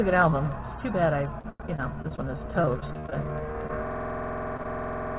good album. It's too bad I, you know, this one is toast, but...